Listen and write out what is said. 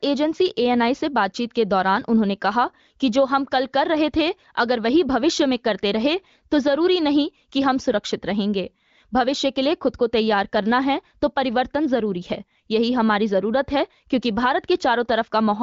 agency ANI से बातचीत के दौरान उन्होंने कहा कि जो हम कल कर रहे थे अगर वही भविष्य में करते रहे तो जरूरी नहीं कि हम सुरक्षित रहेंगे भविष्य के लिए खुद को तैयार करना है तो परिवर्तन जरूरी है यही हमारी जरूरत है क्योंकि भारत के चारों तरफ का